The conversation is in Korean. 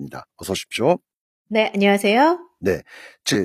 어서 오십시오. 네, 안녕하세요. 네,